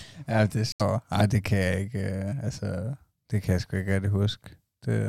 Ja, det er sjovt. Nej, det kan jeg ikke. Øh, altså, det kan jeg sgu ikke rigtig huske. Det